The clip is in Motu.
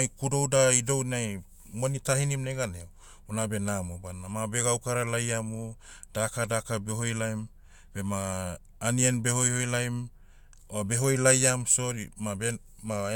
kudouda idounai moni tahenim neganai, unabe namo bana ma begaukara laiamu, daka daka behoi laim. Bema, anian behoihoi laim, o behoi laiam sori ma ben- ma